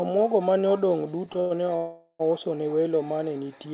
omuogo mane odong' duto ne ous ne welo mane nitie